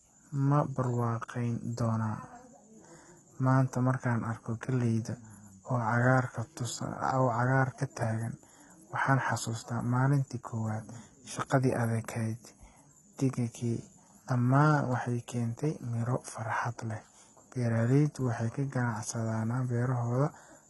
ma barwaaqayn doonaa?' Maanta, markaan arko galleyda oo cagaarka ku taagan, waxaan xasuustaa maalintii koowaad. Shaqadii adag, dhididkii, iyo ducadii aan la imid dhammaan waxay keeneen midho iyo farxad. beraleyda waxay ka ganacsanadaana berahooda